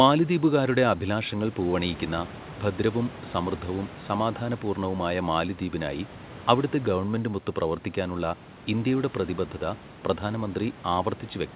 മാലിദ്വീപ്കാരുടെ അഭിലാഷങ്ങൾ പൂവണിയിക്കുന്ന, ഭദ്രവും, സമൃദ്ധവും, സമാധാന പൂർണ്ണവുമായ മാലിദ്വീപിനായി അവിടത്തെ ഗവണ്മെന്റുമൊത്ത് പ്രവർത്തിക്കാനുള്ള ഇന്ത്യയുടെ പ്രതിബദ്ധത പ്രധാനമന്ത്രി ആവർത്തിച്ച്